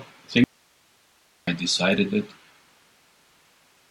six I decided it